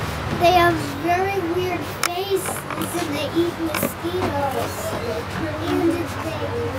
They have very weird faces and they eat mosquitoes. And they